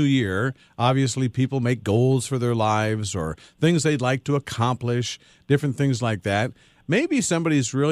year, obviously people make goals for their lives or things they'd like to accomplish, different things like that. Maybe somebody's really